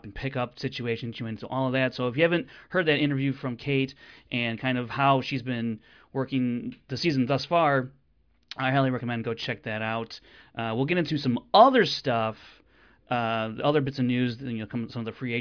and pick up situation. She went into all of that. So if you haven't heard that interview from Kate and kind of how she's been working the season thus far, I highly recommend go check that out. Uh, we'll get into some other stuff, uh, other bits of news, you know, some of the free